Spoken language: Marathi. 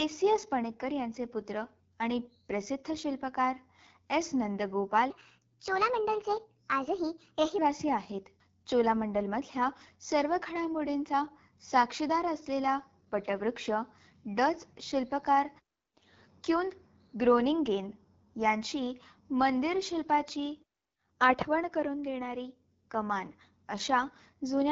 सी एस पणेकर यांचे पुत्र आणि प्रसिद्ध शिल्पकार एस नंदगोपाल चोलामंडलचे आजही रहिवासी आहेत चोलामंडलमधल्या सर्व घडामोडींचा साक्षीदार असलेला पटवृक्ष डच शिल्पकार क्यून ग्रोनिंगेन यांची मंदिर शिल्पाची आठवण करून देणारी कमान अशा जुन्या